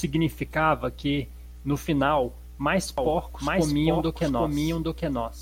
significava que, no final, mais porcos comiam do que nós.